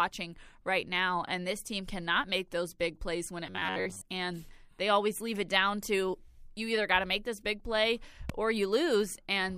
watching right now. And this team cannot make those big plays when it matters. And they always leave it down to you either got to make this big play or you lose. And